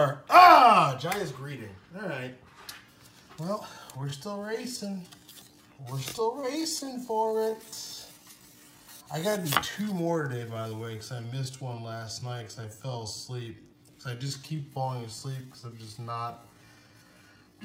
or? Ah, Jaya's greeting. All right. Well, we're still racing. We're still racing for it. I got to do two more today, by the way, because I missed one last night because I fell asleep. So I just keep falling asleep because I'm just not, I'm